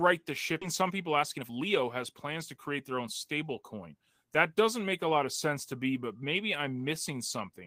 right the ship some people asking if Leo has plans to create their own stable coin. That doesn't make a lot of sense to be, but maybe I'm missing something.